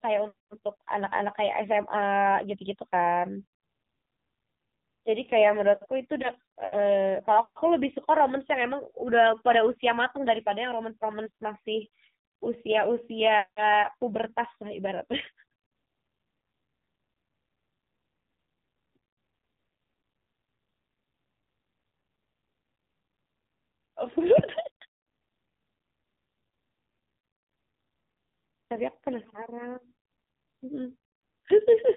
kayak untuk anak-anak kayak SMA gitu-gitu kan. Jadi kayak menurutku itu udah eh, kalau aku lebih suka romance yang emang udah pada usia matang daripada yang romance-romance masih usia-usia pubertas lah ibarat Oh, tapi aku penasaran. Mm-mm.